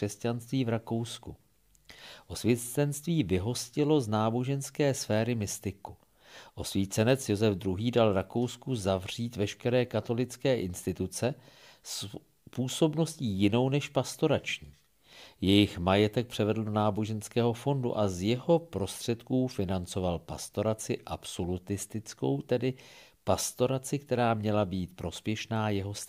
křesťanství v Rakousku. Osvícenství vyhostilo z náboženské sféry mystiku. Osvícenec Josef II. dal Rakousku zavřít veškeré katolické instituce, působností jinou než pastorační. Jejich majetek převedl do náboženského fondu a z jeho prostředků financoval pastoraci absolutistickou, tedy pastoraci, která měla být prospěšná jeho